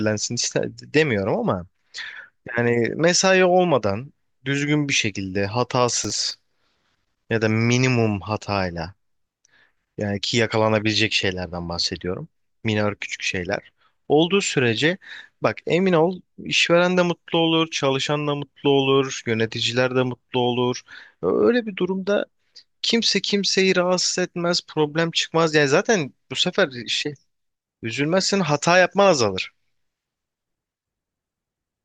iste demiyorum ama Yani mesai olmadan düzgün bir şekilde hatasız ya da minimum hatayla yani ki yakalanabilecek şeylerden bahsediyorum. Minör küçük şeyler. Olduğu sürece bak emin ol işveren de mutlu olur, çalışan da mutlu olur, yöneticiler de mutlu olur. Öyle bir durumda kimse kimseyi rahatsız etmez, problem çıkmaz. Yani zaten bu sefer şey üzülmezsin hata yapma azalır.